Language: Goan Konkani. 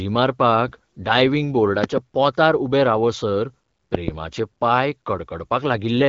मारपाक डायविंग बोर्डाच्या पोंतार उबें रावसर प्रेमाचे पांय कडकडपाक लागिल्ले.